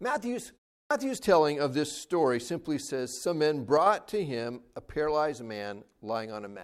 Matthew's, Matthew's telling of this story simply says, Some men brought to him a paralyzed man lying on a